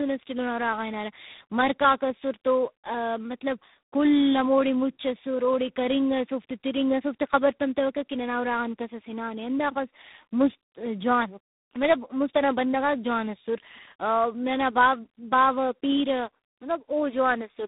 اسٹ ایلو نا اُراغا ہنارہ مرکاک اسر تو مطلب کل ہموڑے مُچ اسر اوڑے کرنگ اس اوفتے تننگ اس اوفتے خبر تمتوکہ کہ ننا اُراغان کسس ہنانے ہنداخس مُست جوان مطلب مُست ئنا بندغاک جوان اسر (voice)ننا باوہ پیرہ مطلب او جوان اسر